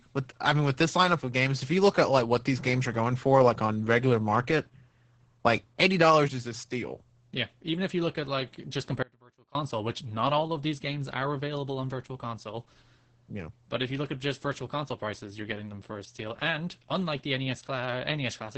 with I mean, with this lineup of games, if you look at like what these games are going for, like on regular market, like eighty dollars is a steal. Yeah, even if you look at like just compared Console, which not all of these games are available on Virtual Console, yeah, But if you look at just virtual console prices, you're getting them for a steal. And unlike the NES cla- NES Classic,